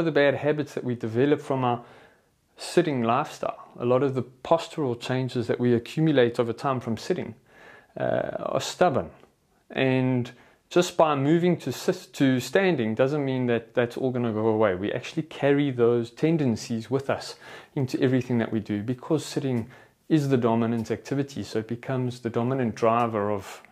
of the bad habits that we develop from our sitting lifestyle, a lot of the postural changes that we accumulate over time from sitting uh, are stubborn. And just by moving to, sit, to standing doesn't mean that that's all going to go away. We actually carry those tendencies with us into everything that we do because sitting is the dominant activity. So it becomes the dominant driver of